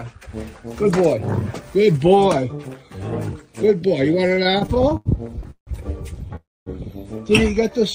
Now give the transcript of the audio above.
Good boy. Good boy. Good boy. You want an apple? Did you get the